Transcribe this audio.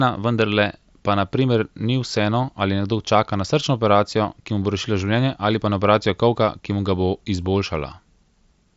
vendarle pa na primer ni vseeno, ali nekdo čaka na srčno operacijo, ki mu bo rešila življenje, ali pa na operacijo kolka, ki mu ga bo izboljšala.